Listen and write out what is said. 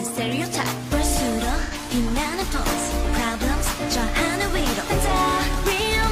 스테레오타입